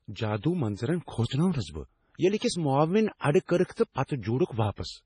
جادو منظرن كھوژنوونس بہٕ ییلہِ اكِس معاون ٲڑٕ كرِكھ تہٕ پتہٕ جوٗڈُكھ واپس ۔